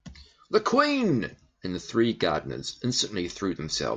The Queen!’ and the three gardeners instantly threw themselves